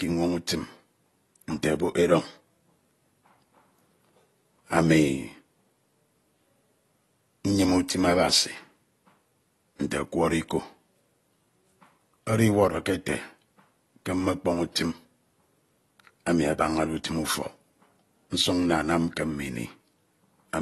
ke imooñ utim nte obok erọn ami nyime utim Abasi nte okworo iko, oro íwọrọke ete ke mekan utim emi abañade utim ufọk nsuk nnenam ke mne ini